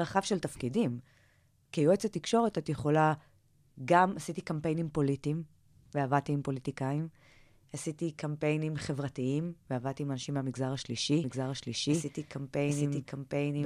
רחב של תפקידים. כיועצת תקשורת את יכולה, גם עשיתי קמפיינים פוליטיים, ועבדתי עם פוליטיקאים, עשיתי קמפיינים חברתיים, ועבדתי עם אנשים מהמגזר השלישי, עשיתי קמפיינים